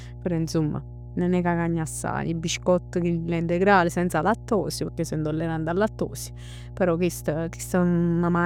Però insomma, nun è ca cagn assaje, 'e biscott chillillà integrali senza lattosio, pecchè song intollerante 'o lattosio, però chest chest m' magn